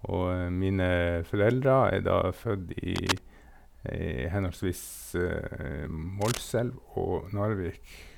Og mine foreldre er da født i i henholdsvis Målselv og Narvik.